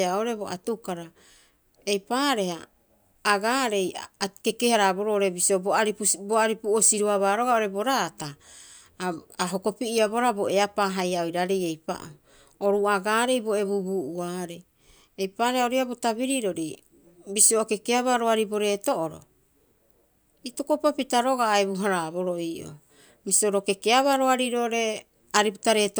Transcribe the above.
haia oo'ore bo atukara. Eipaareha agaarei a keke- haraaboroo oo'ore bisio bo aripu, bo aripu'oo siroabaa roga'a oo'ore bo raata, ha hokopieabohara bo eapaa haia oiraarei eipa'oo. Oru agaarei bo ebubuu'uaarei, eipaareha ori ii'a bo tabirirori bisio o kekeabaa roari bo reeto'oro, itokopapita roga'a a ebu- haraaboroo ii'oo. Bisio ro kekeabaa roari roo'ore, aripupita reeto-